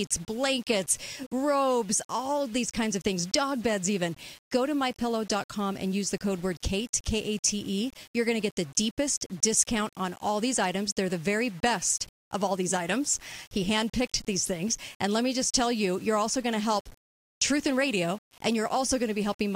blankets, robes, all these kinds of things, dog beds even, go to mypillow.com and use the code word Kate, K A T E. You're going to get the deepest discount on all these items. They're the very best of all these items. He handpicked these things. And let me just tell you, you're also going to help Truth and Radio, and you're also going to be helping